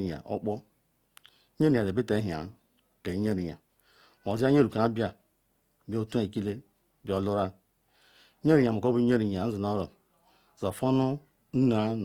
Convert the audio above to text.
nyeriya okpo. Nyeriga yebita ewhiyi nu nye riya kpo ozi nye ruka bia buotuya ke-ekile bia olun nyeriga mako nbu nyeriya zino oro so-otunu nneya